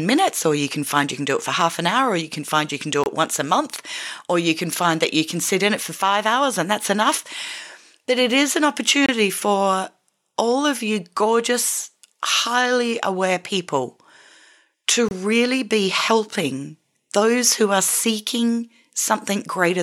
minutes, or you can find you can do it for half an hour, or you can find you can do it once a month, or you can find that you can sit in it for five hours and that's enough. That it is an opportunity for all of you gorgeous, highly aware people to really be helping those who are seeking something greater